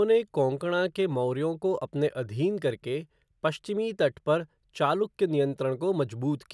कोंकणा के मौर्यों को अपने अधीन करके पश्चिमी तट पर चालुक्य नियंत्रण को मजबूत